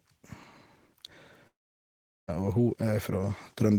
Og hun er fra